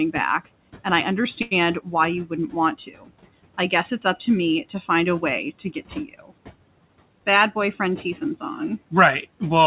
back, and I understand why you wouldn't want to. I guess it's up to me to find a way to get to you. Bad boyfriend Thiessen song. Right. Well,